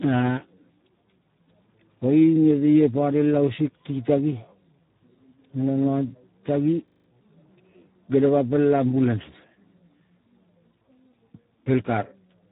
koiung io teio pane el ausik ti tagi neng ngang tagi genema pel ambulens pel kar.